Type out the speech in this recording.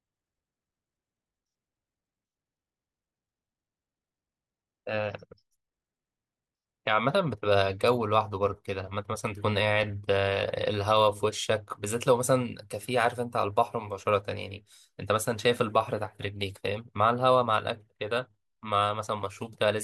آه، يعني عامة بتبقى جو لوحده برضه كده لما انت مثلا تكون قاعد آه، الهوا في وشك بالذات لو مثلا كافيه عارف انت على البحر مباشرة يعني انت مثلا شايف البحر تحت رجليك فاهم مع الهوا مع الأكل كده مع مثلا مشروب تبقى